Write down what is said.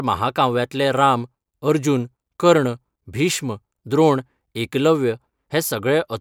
महाकाव्यांतले राम, अर्जुन, कर्ण, भीष्म, द्रोण, एकलव्य हे सगळे